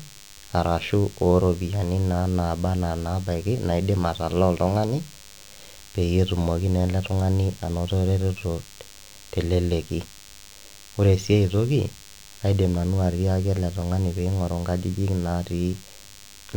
arashu oo ropiyiani naa naabaiki naidim naa atalaa oltungani peyie etumoki naa ele tungani anoto eretoto naa teleleki , ore sii aitoki kaidim nanu atiaki ele tungani pee eingoru nkajijik nnatai